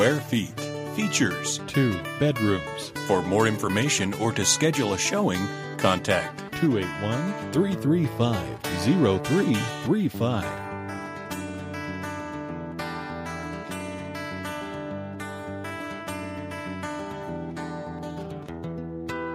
feet. Features two bedrooms. For more information or to schedule a showing, contact 281 335 0335.